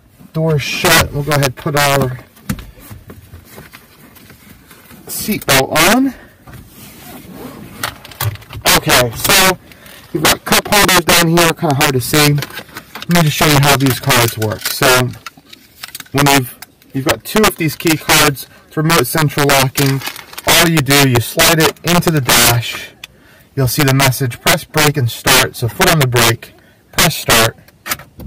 Door shut. We'll go ahead put our seatbelt on. Okay, so you've got cup holders down here, kind of hard to see let me just show you how these cards work. So when you've you've got two of these key cards, it's remote central locking. All you do, you slide it into the dash. You'll see the message, press brake and start. So foot on the brake, press start.